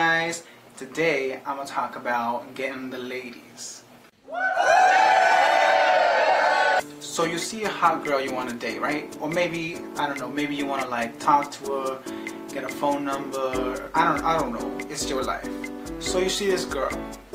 guys. Today, I'm gonna talk about getting the ladies. So you see a hot girl you want to date, right? Or maybe, I don't know, maybe you want to like talk to her, get a phone number. I don't, I don't know. It's your life. So you see this girl.